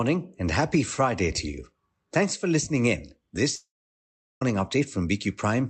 morning and happy Friday to you. Thanks for listening in. This morning update from BQ Prime